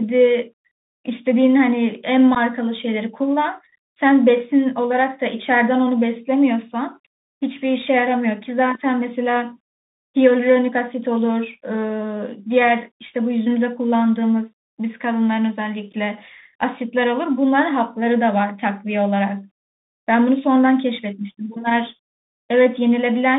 asidi, istediğin hani en markalı şeyleri kullan. Sen besin olarak da içeriden onu beslemiyorsan hiçbir işe yaramıyor ki zaten mesela hyaluronik asit olur, e, diğer işte bu yüzümüze kullandığımız biz kadınların özellikle asitler olur. Bunların hapları da var takviye olarak. Ben bunu sonradan keşfetmiştim. Bunlar evet yenilebilen